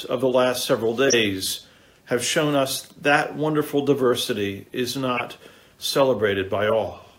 of the last several days have shown us that wonderful diversity is not celebrated by all.